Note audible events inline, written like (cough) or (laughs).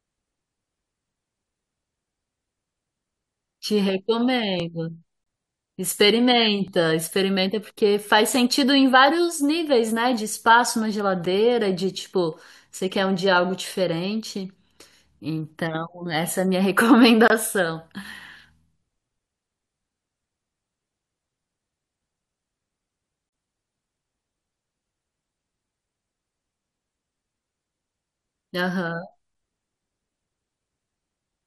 Te recomendo. Experimenta, experimenta porque faz sentido em vários níveis, né? De espaço na geladeira, de tipo, você quer um dia algo diferente. Então, essa é a minha (laughs) recomendação. Aham,